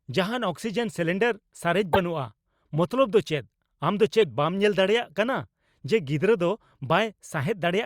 ᱡᱟᱦᱟᱱ oxygen cylinder ᱥᱟᱨᱮᱡ ᱵᱟᱹᱱᱩᱜᱼᱟ ᱢᱚᱛᱞᱚᱵ ᱫᱚ ᱪᱮᱫ ? ᱟᱢ ᱫᱚ ᱪᱮᱫ ᱵᱟᱢ ᱧᱮᱞ ᱫᱟᱲᱮᱭᱟᱜ ᱠᱟᱱᱟ ᱡᱮ ᱜᱤᱫᱨᱟᱹ ᱫᱚ ᱵᱟᱭ ᱥᱟᱸᱦᱮᱫ ᱫᱟᱲᱮᱭᱟᱜ